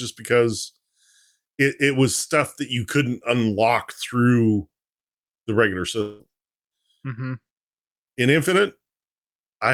just because it, it was stuff that you couldn't unlock through the regular system. Mm-hmm. In Infinite, I